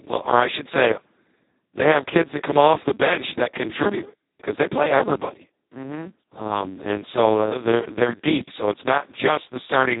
or I should say, they have kids that come off the bench that contribute because they play everybody. Mm-hmm. Um, and so uh, they're they're deep. So it's not just the starting